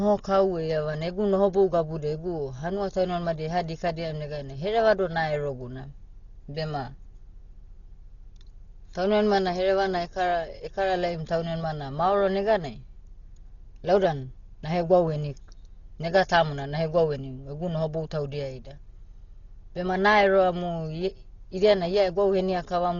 nohokau eiavana egu nohobou gabudiai egu hanua taunmanimadia eha dikadiam neganai hereva doh naero gunam. Bema, taunmanima na herevana ekara- ekaralaim taunmanima na maoro neganai, lau dan, nahegwau heni- nega tamona nahegwau henimu egu nohobou ida. Bema naeroamu, ie- idia na ia egwau henina kavamu